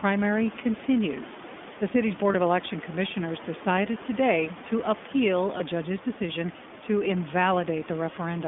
primary continues. The city's Board of Election Commissioners decided today to appeal a judge's decision to invalidate the referendum.